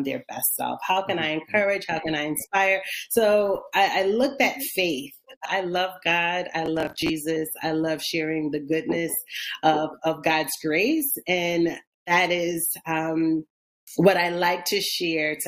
their best self? How can I mm-hmm. encourage? How can I inspire? So I, I looked at faith. I love God. I love Jesus. I love sharing the goodness of, of God's grace. And that is um, what I like to share to